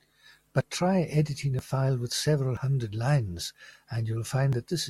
But try editing a file with several hundred lines, and you'll find that this